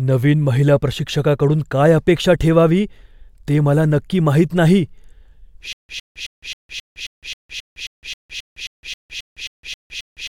नवीन महिला प्रशिक्षकाकडून काय अपेक्षा ठेवावी ते मला नक्की माहित नाही.